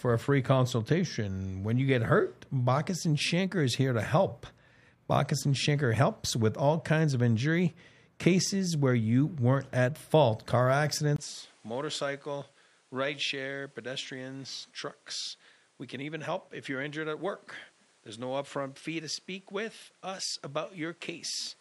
for a free consultation when you get hurt Bachus and Schanker is here to help Bachus and Schanker helps with all kinds of injury cases where you weren't at fault car accidents motorcycle share, pedestrians, trucks. We can even help if you're injured at work. There's no upfront fee to speak with us about your case.